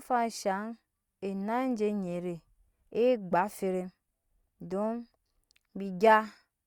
Ondyøɔafan shaŋ enai je eŋave ewe gba ferem don bi gya